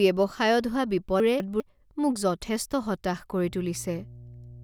ব্যৱসায়ত হোৱা বিপদবোৰে মোক যথেষ্ট হতাশ কৰি তুলিছে।